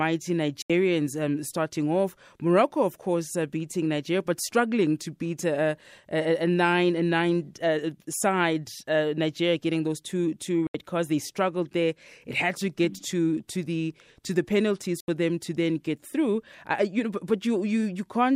mighty Nigerians um, starting off. Morocco, of course, uh, beating Nigeria, but struggling to beat a, a, a nine a nine uh, side uh, Nigeria, getting those two two red cards. They struggled there. It had to get to to the to the penalties for them to then get through. Uh, you know, but, you you you can't.